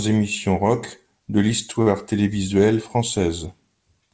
émissions rock de l’histoire télévisuelle française.